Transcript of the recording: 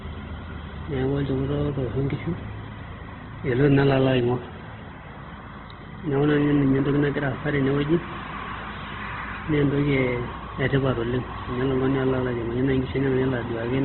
neeku olchekut otoosho nkishu eloito naa alo aing'orr neeku ina naa entoki nagira aasa tenewueji naa entoki etipat oleng' enelo oltung'ani naai airiamariyie nkishu enyenak nelo aduaki